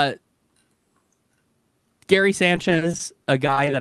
Gary Sanchez, a guy that